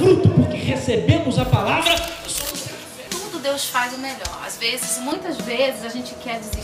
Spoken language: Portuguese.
fruto, porque recebemos a palavra Deus faz o melhor. Às vezes, muitas vezes a gente quer desistir,